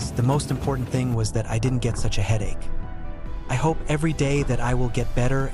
The most important thing was that I didn't get such a headache. I hope every day that I will get better